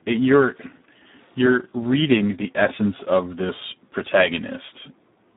it, you're you're reading the essence of this protagonist